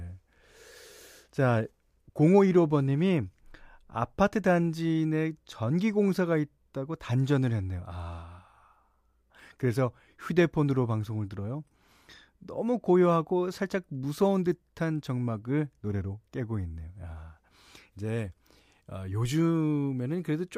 자, 0515번님이 아파트 단지 내 전기 공사가 있다고 단전을 했네요. 아. 그래서 휴대폰으로 방송을 들어요. 너무 고요하고 살짝 무서운 듯한 정막을 노래로 깨고 있네요. 아. 이제 어, 요즘에는 그래도